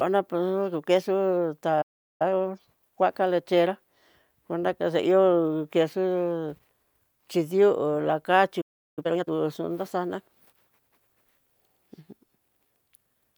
Kuana pronona tu queso taú vaca lechera kunraka xe ihó queso xhidió lakaxhí pero na tió kuna xana uj.